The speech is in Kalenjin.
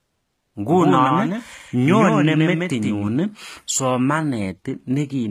ngunon ii nyone metinyun somanet nekinete